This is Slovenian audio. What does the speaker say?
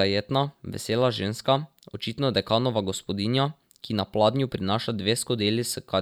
zajetna, vesela ženska, očitno dekanova gospodinja, ki na pladnju prinaša dve skodeli s